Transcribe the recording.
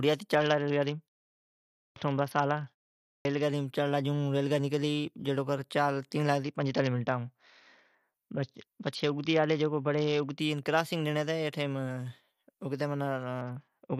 ائین ریل گاڈی نکرلی چار لاگتی پنجیتالیھان